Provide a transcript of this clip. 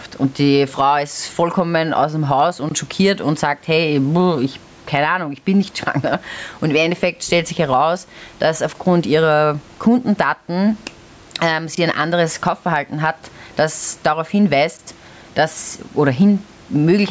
Und die Frau ist vollkommen aus dem Haus und schockiert und sagt, hey, ich, keine Ahnung, ich bin nicht schwanger. Und im Endeffekt stellt sich heraus, dass aufgrund ihrer Kundendaten ähm, sie ein anderes Kaufverhalten hat, das darauf hinweist, dass oder hin